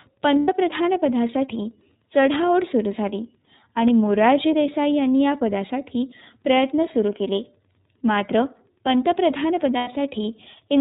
पंतप्रधानपदासाठी चढाओढ सुरू झाली आणि मोरारजी देसाई यांनी या पदासाठी प्रयत्न सुरू केले मात्र पंतप्रधानपदासाठी